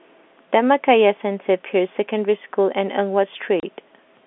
Dhammakaya Centre Peirce Secondary School and Eng Watt Street